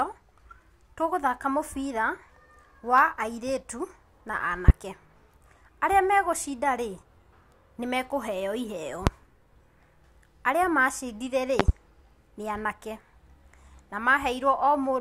tũgũthaka mũbira wa airĩtu na anake, arĩa megũcinda rĩ nĩmekũheo iheo, arĩa macindire rĩ nĩ anake na maheirwe omũndũ